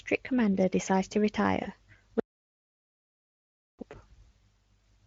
district commander decides to retire, job.